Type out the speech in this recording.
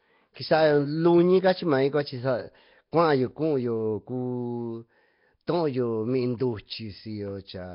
yuka luny cachy may cuyo cutoo yomiy duchi suyo